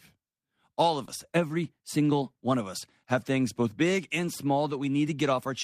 All of us, every single one of us, have things both big and small that we need to get off our